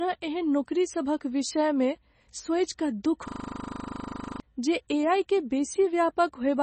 एहन नौकरी सभक विषयमे सोचि कऽ दुख जे एआई के बेसी व्यापक होयबाक